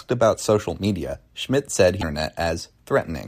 about social media, Schmidt said he internet as "threatening".